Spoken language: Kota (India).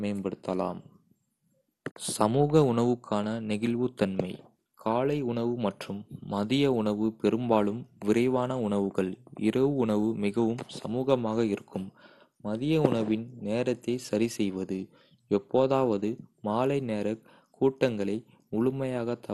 மேம்படுத்தலாம். சமூக உணவுக்கான நெகிழ்வுத்தன்மை. காலை உணவு மற்றும் மதிய உணவு பெரும்பாலும் விரைவான உணவுகள், இரவு உணவு மிகவும் சமூகமாக இருக்கும். மதிய உணவின் நேரத்தைச் சரிசெய்வது, எப்போதாவது மாலை நேரக் கூட்டங்களை முழுமையாகத்